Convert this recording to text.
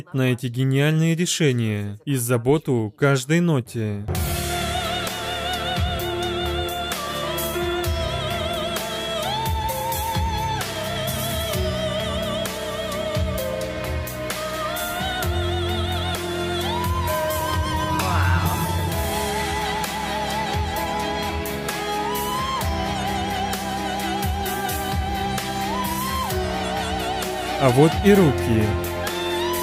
на эти гениальные решения и заботу каждой ноте. А вот и руки.